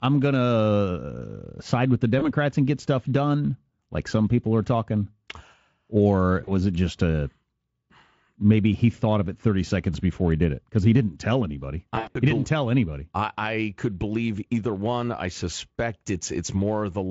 I'm going to uh, side with the Democrats and get stuff done, like some people are talking? Or was it just a uh, maybe he thought of it 30 seconds before he did it because he didn't tell anybody. I could. He didn't be- tell anybody. I, I, could believe either one. I suspect it's it's more the